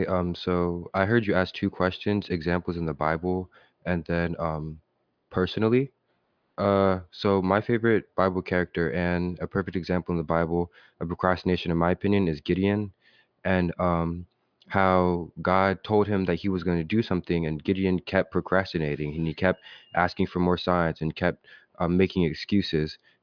um, so I heard you ask two questions, examples in the Bible, and then um, personally. Uh, so my favorite Bible character and a perfect example in the Bible of procrastination, in my opinion, is Gideon, and um, how God told him that he was going to do something, and Gideon kept procrastinating, and he kept asking for more signs, and kept um, making excuses,